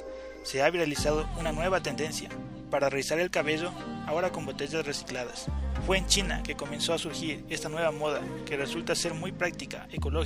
se ha viralizado una nueva tendencia para rizar el cabello ahora con botellas recicladas. Fue en China que comenzó a surgir esta nueva moda que resulta ser muy práctica, ecológica